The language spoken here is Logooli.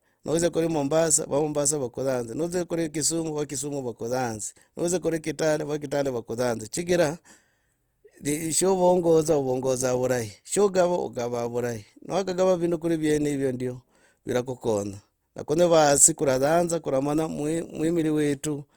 nodzia kuli mombasa. vamombasa vakuranze nodzia kuli kisumu, va kisumu vakuranze nodzia kuri kitale va kitale vakurane chigira shovongoza. Ovongoza vurahi shogava ogava vurahi niwakakava vindu kuli vyenevyo virakukonya okonya va hasi kuraranza kuramanya mwimi mwimili wetu